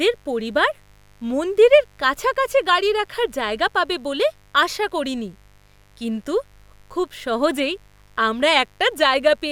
পরিবার মন্দিরের কাছাকাছি গাড়ি রাখার জায়গা পাবে বলে আশা করিনি, কিন্তু খুব সহজেই আমরা একটা জায়গা পেয়ে